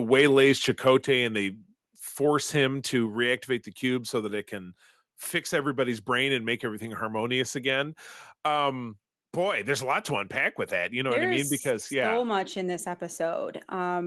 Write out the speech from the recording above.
waylays Chakotay, and they force him to reactivate the cube so that it can fix everybody's brain and make everything harmonious again. Um, boy, there's a lot to unpack with that. You know there's what I mean? Because yeah, so much in this episode, um,